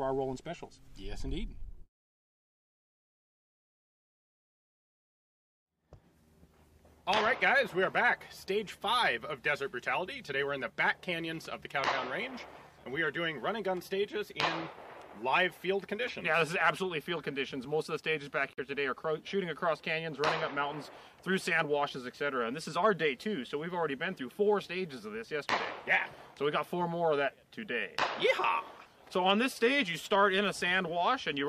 our rolling specials. Yes, indeed. All right, guys, we are back. Stage five of Desert Brutality. Today we're in the back canyons of the Cowtown Range, and we are doing run and gun stages in live field conditions. Yeah, this is absolutely field conditions. Most of the stages back here today are shooting across canyons, running up mountains, through sand washes, etc. And this is our day two, so we've already been through four stages of this yesterday. Yeah. So we got four more of that today. Yeehaw! So on this stage, you start in a sand wash and you